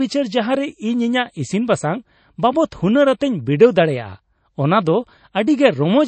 ᱡᱟᱦᱟᱨᱮ ᱤᱧ ᱤᱧᱟᱹᱜ ᱤᱥᱤᱱ ᱵᱟᱥᱟᱝ ᱵᱟᱵᱚᱫ ᱦᱩᱱᱟᱹᱨ ᱟᱛᱮᱧ ᱵᱤᱰᱟᱹᱣ ᱫᱟᱲᱮᱭᱟᱜᱼᱟ ᱚᱱᱟ ᱫᱚ ᱟᱹᱰᱤᱜᱮ ᱨᱚᱢᱚᱡ